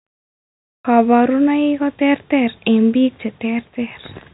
Kaborunoik koterter eng' biik cheterter